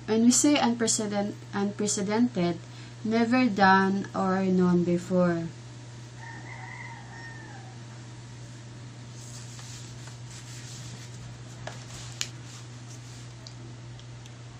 when we say unprecedented, unprecedented, never done or known before.